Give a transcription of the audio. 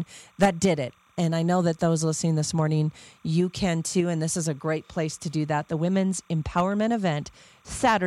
that did it and I know that those listening this morning, you can too. And this is a great place to do that. The Women's Empowerment Event, Saturday,